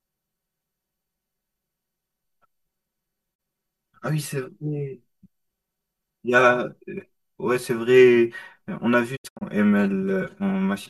Ah oui, c'est vrai. Il y a, euh, ouais, c'est vrai. Euh, On a vu ça en ML, euh, en machine